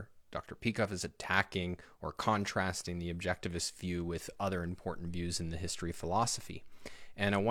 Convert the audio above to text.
Dr. Peikoff is attacking or contrasting the objectivist view with other important views in the history of philosophy. And I